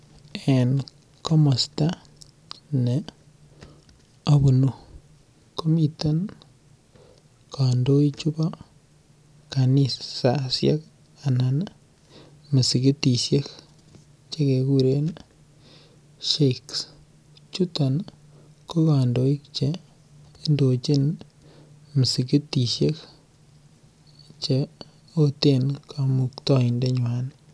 En komosto ne obunu komiten kondoik chebo kanisoshek anan misikitishek chekekuren Sheiks chuton ko kondoik cheindochin misikitishek cheoten Kamukndoindenywan